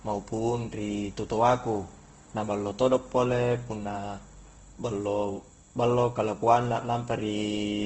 maupung ri tutoa ku na ballo todo pole punna ballo-ballo kalakuang na lampa ri